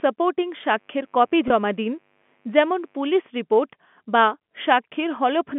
Supporting সাক্ষ্যের copy জমা দিন, যেমন পুলিশ রিপোর্ট বা সাক্ষীর হলফনামা।